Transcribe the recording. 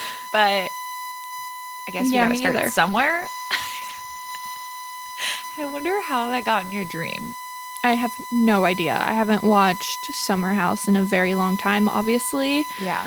but I guess you yeah, gotta start either. somewhere. I wonder how that got in your dream. I have no idea. I haven't watched Summer House in a very long time, obviously. Yeah.